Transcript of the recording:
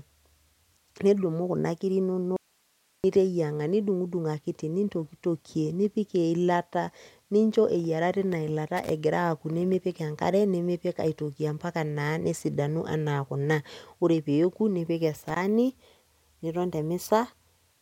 Nidumu kuna kiri inonok niteyiang'a. Nidung'dung akiti, nintokitokie, nipik eilata nincho eyiara tina ilata egira aku nimipik enkare, nimipik aitoki, ampaka naa nesidanu anaa kuna. Ore peoku nipik esaani, niton temisa,